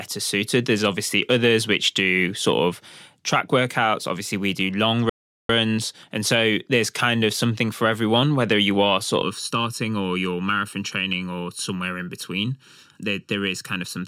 better suited. There's obviously others which do sort of track workouts. Obviously, we do long runs. And so there's kind of something for everyone, whether you are sort of starting or you're marathon training or somewhere in between. There, there is kind of something for